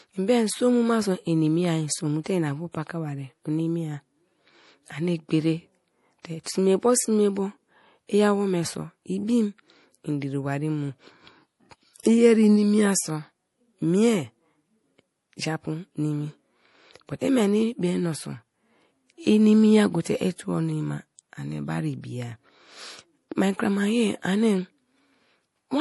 em beem so mu maso inimiya i so mu te ina bu paka barie inimiya ani gberi te smebo smebo i awome so ibim i diri wari mu, i yeri i nimiya so mie japu nimi, inimiya gote i tubo nimima ani bari ibia. Mai krama ye ani,